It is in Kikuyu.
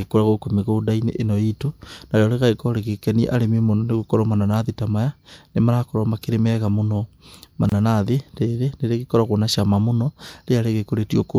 gũkũ mĩgũnda-inĩ ĩno itũ. Narĩo rĩgagĩkorwo rĩgĩkenia arĩmĩ mũno, nĩgũkorwo mananathi ta maya, nĩmarakorwo makĩrĩ mega mũno. Mananathi, rĩrĩ nĩrĩgĩkoragwo na cama mũno rĩrĩa rĩgĩkũrĩtio